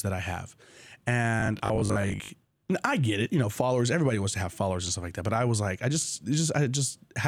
that I have and I was like I get it you know followers everybody wants to have followers and stuff like that but I was like I just just I just had